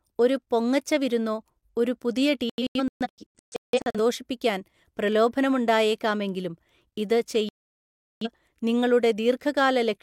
ഒരു പൊങ്ങച്ചവിരുന്നോ ഒരു പുതിയ ടിവിയോ നല്‍കി സ്വയം സന്തോഷിപ്പിക്കാന്‍ പ്രലോഭനമുണ്ടായേക്കാമെങ്കിലും ഇത് ചെയ്യുന്നതിന് നിങ്ങളുടെ ദീർഘകാല